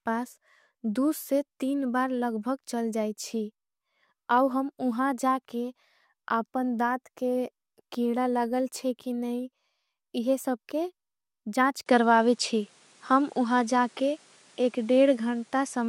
पास दूस से तीन बार। लगभक चल जायची आओ हम उहां जाके आपन दाद। के कीड़ा लगल चे की नहीं यह सब के जाच करवावेची। हम उहां जाके एक डेड़ घंटा समय